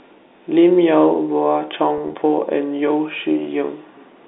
Lim Yau Boey Chuan Poh and Yeo Shih Yun